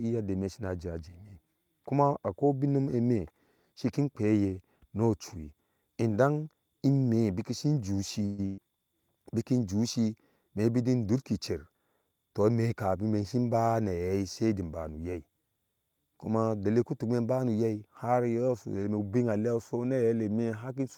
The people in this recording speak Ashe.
sina jeajei me kuma okoi ubin nyom eme siki kpeye no ocui idang ime biki si ju shi bikiju shi me biji durki ce tɔɔ ime kam in me sin bana hai saidi ba nu uyɛ kuma dalili ye kutukime ba nu uyɛ har yo so ubinalɛa so na helemi haki su